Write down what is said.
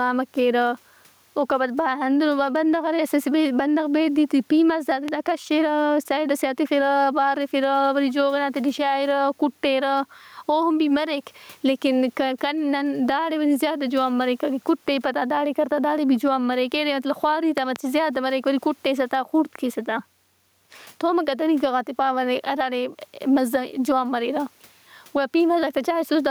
امہ کیرہ، اوکا پد بہ- ہندنو بندغ ارے اسہ اسہ بید- بندغ بیدیرت ئے، پیمازات ئے تا کشِرہ سَیڈ ئسے آ تِخِرہ، بارِفرہ وری جوغِناتے ٹی شائِرہ کُٹیرہ۔ اوہن بھی مریک۔ لیکن کن- نن- داڑے وری زیادہ جوان مریک۔ اگہ کُٹیپہ تا داڑے کر تا داڑے بھی جوان مریک۔ ایڑے مطلب خواری تا مچہ زیادہ مریک۔ وری کٹیسہ تا خُوڑت کیسہ تا۔ تومکا طریقہ غات ئے پاوہ نے ارارے مزہ ئے جوان مریرہ۔ گُڑا پیمازاک تہ چائسُس